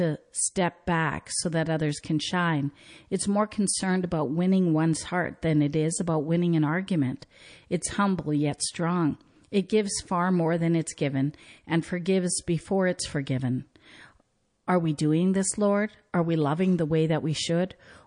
step back so that others can shine. It's more concerned about winning one's heart than it is about winning an argument. It's humble yet strong. It gives far more than it's given and forgives before it's forgiven. Are we doing this, Lord? Are we loving the way that we should?